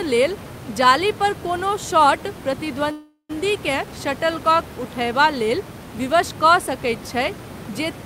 लेल जाली पर कोनो शॉट प्रतिद्वंद्वीकेँ शटलकॉक उठयबा लेल विवश कऽ सकैत छै जे